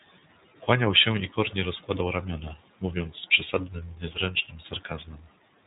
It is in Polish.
"Kłaniał się i kornie rozkładał ramiona, mówiąc z przesadnym, niezręcznym sarkazmem."